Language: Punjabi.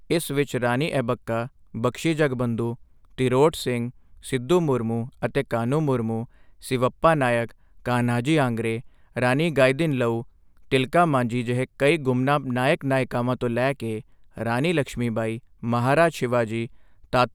ਇਸ ਵਿੱਚ ਰਾਨੀ ਅੱਬੱਕਾ, ਬਖਸ਼ੀ ਜਗਬੰਧੁ, ਤਿਰੋਟ ਸਿੰਗ, ਸਿਧੂ ਮੁਰਮੁ ਅਤੇ ਕਾਂਨ੍ਹੂ ਮੁਰਮੁ, ਸਿਵੱਪਾ ਨਾਇਕ, ਕਾਨ੍ਹਾਜੀ ਆਂਗ੍ਰੇ, ਰਾਨੀ ਗਾਈਦਿਨਲਊ, ਤਿਲਕਾ ਮਾਂਝੀ ਜਿਹੇ ਕਈ ਗੁਮਨਾਮ ਨਾਇਕ ਨਾਇਕਾਵਾਂ ਤੋਂ ਲੈ ਕੇ ਰਾਨੀ ਲਕਸ਼ਮੀਬਾਈ, ਮਹਾਰਾਜ ਸ਼ਿਵਾਜੀ, ਤਾਤਯਾ